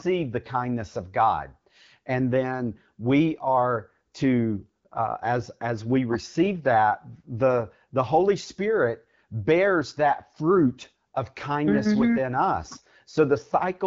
receive the kindness of God, and then we are to uh, as as we receive that the the Holy Spirit bears that fruit of kindness mm-hmm. within us. So the cycle